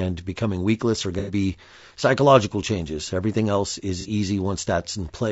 and becoming weakless are going be psychological changes. Everything else is easy once that's in place.